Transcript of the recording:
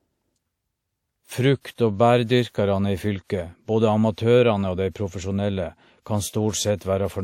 Frukt- og bærdyrkarane i fylket, både amatørane og dei profesjonelle, kan stort sett vera